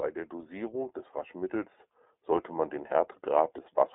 Bei der Dosierung des Waschmittels sollte man den Härtegrad des Wassers